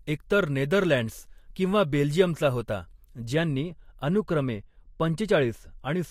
एकतर नेदरलँड्स किंवा बेल्जियमचा होता, ज्यांनी अनुक्रमे पंचेचाळीस आणि